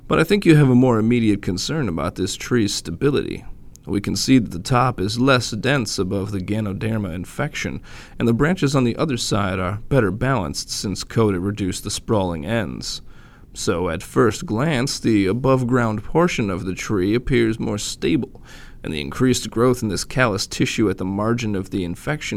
But I think you have a more immediate concern about this tree's stability. We can see that the top is less dense above the Ganoderma infection, and the branches on the other side are better balanced since Codit reduced the sprawling ends. So, at first glance, the above ground portion of the tree appears more stable, and the increased growth in this callous tissue at the margin of the infection